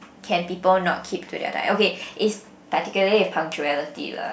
can people not keep to their time okay it's particularly with punctuality lah